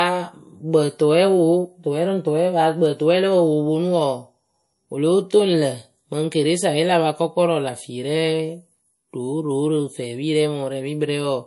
paa kpǝǝtʊwɛɛwǝ oo tʊʊwɛ rɨŋ tʊwɛɛ paa kpǝǝtʊʊwɛɛ lǝ wǝǝ wɨ ponu wǝǝ wɨ lóo toŋ lǝ̈ mɨŋ keresa ye la pa kɔkɔrɔ la fiirɛ rooroo rɨ fɛɛpirɛ mɨŋ wɨrɛŋpikpǝ rɛ wǝǝ